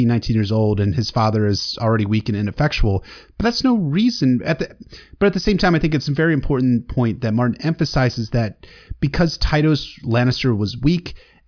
19 years old, and his father is already weak and ineffectual. But that's no reason. At the, but at the same time, I think it's a very important point that Martin emphasizes that because Tytos Lannister was weak